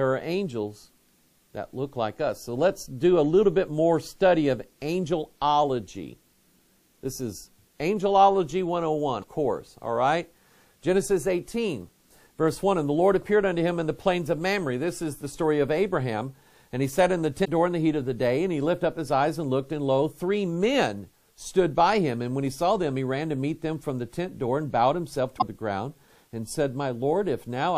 there are angels that look like us. So let's do a little bit more study of angelology. This is Angelology 101, course, all right? Genesis 18, verse 1 And the Lord appeared unto him in the plains of Mamre. This is the story of Abraham. And he sat in the tent door in the heat of the day, and he lifted up his eyes and looked, and lo, three men stood by him. And when he saw them, he ran to meet them from the tent door and bowed himself toward the ground and said, My Lord, if now